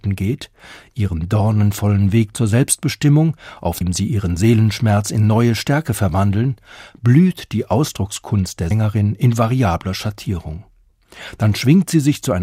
geht, ihren dornenvollen Weg zur Selbstbestimmung, auf dem sie ihren Seelenschmerz in neue Stärke verwandeln, blüht die Ausdruckskunst der Sängerin in variabler Schattierung. Dann schwingt sie sich zu einer